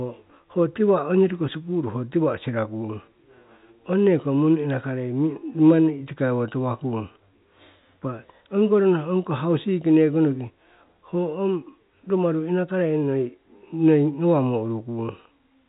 ho, ho tiwa'a ongyori ko sikulu ho tiwa'a sirakung, ong nekong munu inakarei manni itikai wo tawakung. Impa ogiko rono ogiko hausikiki nekono ki, ho ong rumaru inakarei noi, noi gawamo urukung,